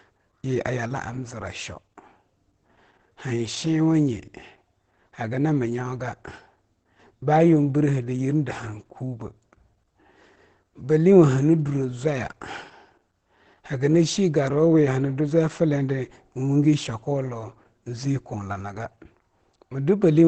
yii aa yaa laa am zira sheaw han shenwanye hagina minyoga ba yung birehedi yaam dahan kubeh ba leauwei hani dure zulabba hagina shi gar wawi hani deah zwedi na wungi shwakuli..eing zeah ku lunga mii duh belleawei